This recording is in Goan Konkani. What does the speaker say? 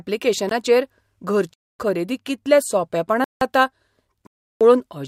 ऍप्लिकेशनाचेर घरच्यान खरेदी कितल्या सोंपेपणान जाता पळोवन